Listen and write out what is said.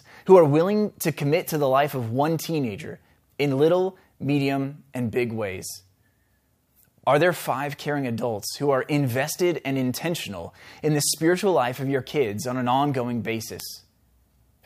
who are willing to commit to the life of one teenager in little, medium, and big ways. Are there five caring adults who are invested and intentional in the spiritual life of your kids on an ongoing basis?